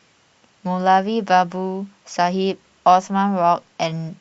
Moulavi Babu Sahib Othman Wok and